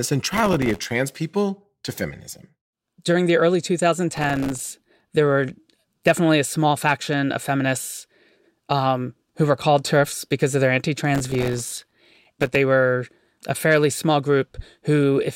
the centrality of trans people to feminism. During the early 2010s, there were definitely a small faction of feminists um, who were called TERFs because of their anti trans views, but they were a fairly small group who, if